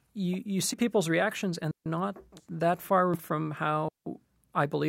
you you see people's reactions, and not that far removed from how I believe